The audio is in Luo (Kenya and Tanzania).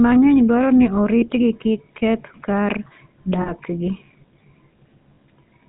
mang'eny dwaro ni oritgi kik keth kar dakgi.